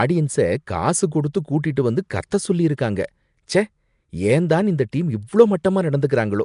Audience காசு கொடுத்து கூட்டிட்டு வந்து கத்த சொல்லிருக்காங்க, ச்சே ஏன் தான் இந்த டீம் இவ்ளோ மட்டமா நடந்துக்குறாங்களோ!